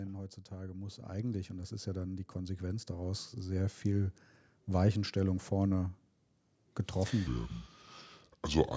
heutzutage muss eigentlich, und das ist ja dann die Konsequenz daraus, sehr viel Weichenstellung vorne getroffen werden. Also